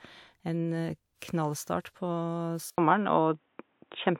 En knallstart på sommeren, og